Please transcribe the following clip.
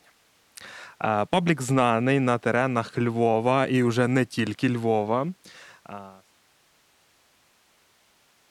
Е, паблік знаний на теренах Львова і вже не тільки Львова. Е, скажу, мабуть, лише те, що це два